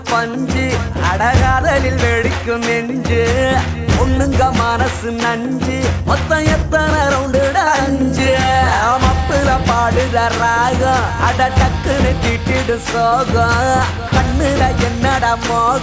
பஞ்சு அடகாதலில் வெடிக்கும் நெஞ்சு ஒண்ணுங்க மனசு நஞ்சு மொத்தம் எத்தனை ரவுண்டு அஞ்சு மப்புல பாடுற ராகம் அட டக்குன்னு திட்டிடு சோகம் கண்ணுல என்னட மோகம்